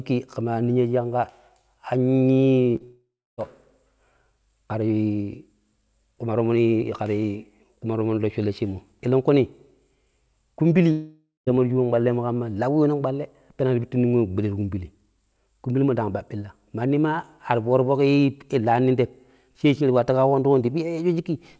shikki ƙe maa ninya shi an ƙerai kuma tomon ii kera ƙuma rocco laacemmo eleƙuni kumbili kamma ta shubun kpalleemu ƙamma lauwiu nong kpalle peneng ta pittun nong we gbude ti kumbili kumbilimo ndang baɓɓilla mandi maa ar fooru foƙ laani nong tem she sherep wattu ƙawuƙon ti ƙui ndi peejo shikki,